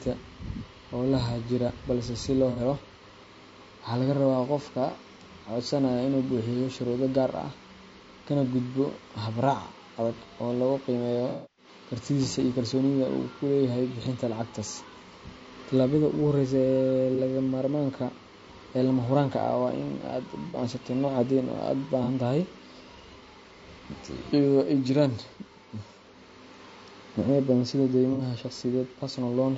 hawlaha jira balse si loo helo, waxaa laga rabaa qofka codsanaya inuu buuxiyo shuruudo gaar ah, kana gudbo habraac adag oo lagu qiimeeyo kartidiisa iyo kalsoonida uu ku leeyahay bixinta lacagtaas. Tallaabada ugu horreysa ee lama huraanka ah waa in aad go'aansato nooca deyn ee aad u baahan tahay, iyadoo ay jiraan noocyo badan sida deymaha shaqsiyeed personal loans,